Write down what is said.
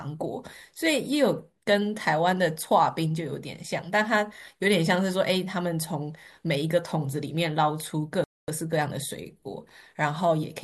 果，所以也有跟台湾的搓冰就有点像，但它有点像是说，哎，他们从每一个桶子里面捞出各式各样的水果，然后也可